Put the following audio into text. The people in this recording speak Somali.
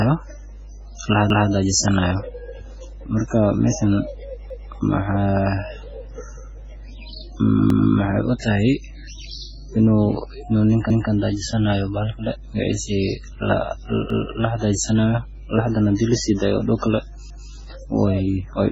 oo coos siini haayo meeshan waxaay ila tahay inuu ninkan lax dajisan haayo hadii lasiidayo waay